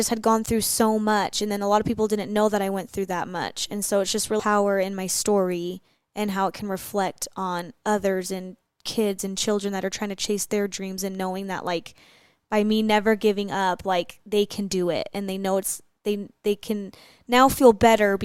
just had gone through so much and then a lot of people didn't know that I went through that much. And so it's just really power in my story and how it can reflect on others and kids and children that are trying to chase their dreams and knowing that like by me never giving up like they can do it and they know it's they they can now feel better